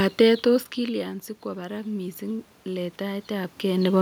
Kobate tos kilya sikwo barak mising letaetabge nebo